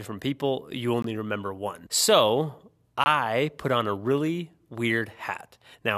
different people, you only remember one. So I put on a really weird hat.